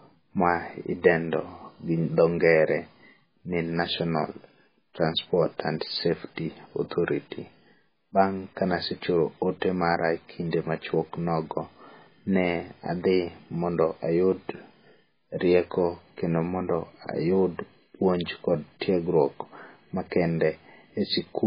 ma idendo gi dho ngere ni National Transport and Safety Authority. Bang' ka nasechoro ote mara e kinde machuok nogo, ne adhi mondo ayud rieko kendo mondo ayud puonj kod tiegruok makende e sikul